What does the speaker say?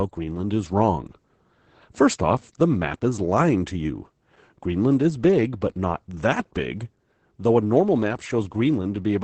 Greenland is wrong. First off, the map is lying to you. Greenland is big, but not that big. Though a normal map shows Greenland to be